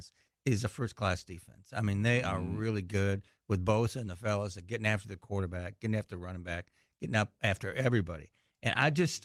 is a first class defense. I mean, they are mm. really good with Bosa and the fellas at getting after the quarterback, getting after the running back, getting up after everybody. And I just,